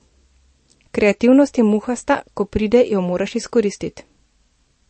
Kreativnost je muhasta, ko pride, jo moraš izkoristiti.